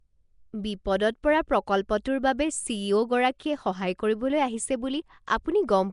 বিপদত পৰা প্ৰকল্পটোৰ বাবে চি.ই.অ'. গৰাকীয়ে সহায় কৰিবলৈ আহিছে বুলি আপুনি গম